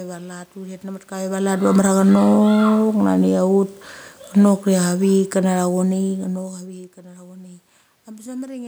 pevalat uthet nemet ka vevalat da mamar ia chenok nani aut knok ia avecheick kena tha chonei, abes mamar ia